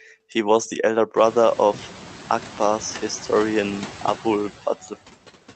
He was the elder brother of Akbar's historian Abul Fazl.